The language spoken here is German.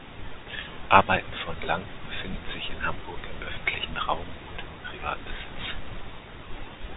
Arbeiten von Lang befinden sich in Hamburg im öffentlichen Raum und in Privatbesitz.